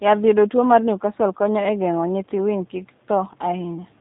Yadh yudo tuwo mar Newcastle konyo e geng'o nyithi winy kik tho ahinya.